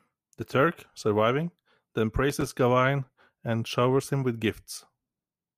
The Turk, surviving, then praises Gawain and showers him with gifts.